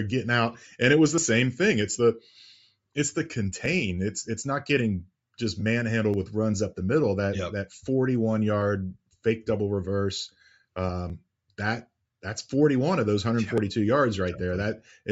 getting out, and it was the same thing. It's the it's the contain. It's it's not getting just manhandled with runs up the middle. That yep. that forty one yard fake double reverse. Um, that that's 41 of those 142 yeah. yards right there. That